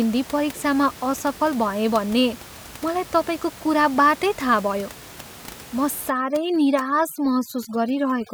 हिन्दी परीक्षामा असफल भएँ भन्ने मलाई तपाईँको कुराबाटै थाहा भयो। म साह्रै निराश महसुस गरिरहेको